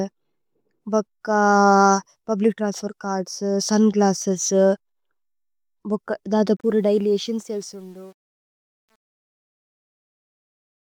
Book, public transfer. Cards, sunglasses, book, ദദ പൂര। Daily essentials ഉന്ദു അവു പൂര പതന് പോപ।